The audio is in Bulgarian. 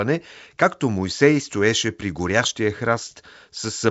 както Моисей стоеше при горящия храст с събути